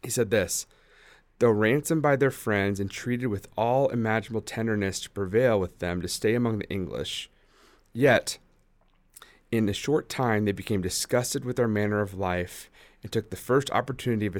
He said this though ransomed by their friends and treated with all imaginable tenderness to prevail with them to stay among the English, yet in a short time, they became disgusted with their manner of life and took the first opportunity of